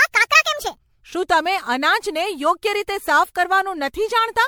કાંકરા કેમ છે? શું તમે અનાજને યોગ્ય રીતે સાફ કરવાનું નથી જાણતા?